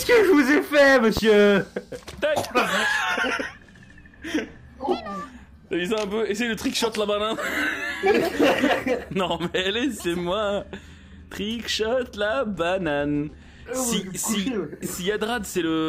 que je vous ai fait, monsieur T'as vu ça un peu Essaye le trick shot la banane. non, mais laissez-moi. Trick shot la banane. Oh, si, si, si Yadrad c'est